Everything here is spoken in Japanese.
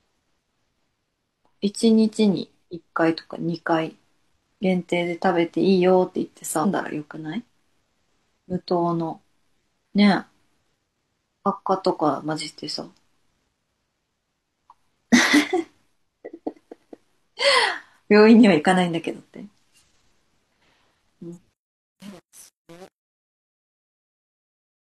1日に1回とか2回限定で食べていいよって言ってさ、んだらよくない無糖の。ねえ、悪化とか混じってさ、病院には行かないんだけどって。うえ、でもすごっ。そうなんだ。今そ